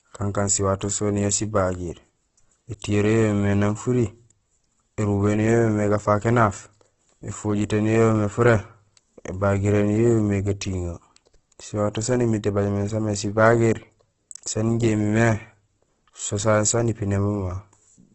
kankaan siwato soniyee sibagiir: étiyoree yoomé nang furi, érubahéén yo yoomé gafaak énaaf, éfojitéén yo yoomé furé, ébagiréén yo yoomé gatiiŋee. Siwato saan émiit ébaaj mé soniyee sibagiir saan injé imimé so sasu saan ipiné mama.